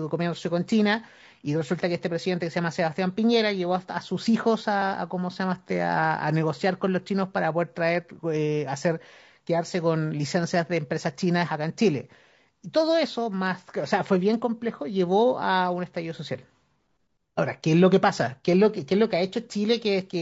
de comercio con China, y resulta que este presidente que se llama Sebastián Piñera llevó hasta a sus hijos a, a ¿cómo se llama este? A, a negociar con los chinos para poder traer, eh, hacer, quedarse con licencias de empresas chinas acá en Chile. Y todo eso, más, o sea, fue bien complejo, llevó a un estallido social. Ahora, ¿qué es lo que pasa? ¿Qué es lo que, qué es lo que ha hecho Chile que,